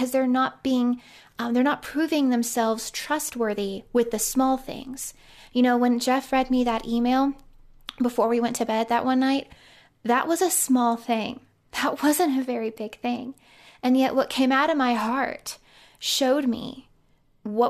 they're not being, um, they're not proving themselves trustworthy with the small things. You know, when Jeff read me that email before we went to bed that one night, that was a small thing. That wasn't a very big thing. And yet, what came out of my heart showed me what